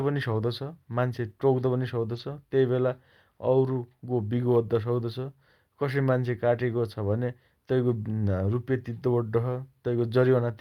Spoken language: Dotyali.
पनि सक्तो छ । मान्छे टोक्द पनि सक्तो छ । त्यहिबेला औरुको बिगो अद्द सक्तो छ । कसै मान्छे काटेको छ भने तैको अँ रुप्पे तिद्दो पड्डो छ । तैको जरिवाना